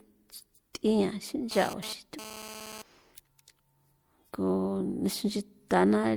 th'ian xincha'on xithu ko nexin nchi thana